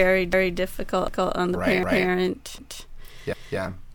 difficult on the right. parent. Yeah.